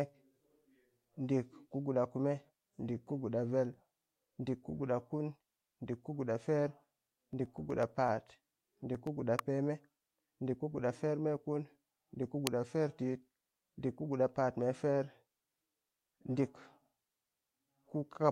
ɗɨ ku kuda kume, ɗɨk ku kuda vel, ɗɨk ku kuda kun, ɗɨ ku kuda ferr, ɗɨk ku kuda pa'at, ɗik ku kda peme, ɗik ku kuda ferr me kun ɗik ku kuda ferr tit, ɗik ku kuda pa'at me ferr, ɗik ku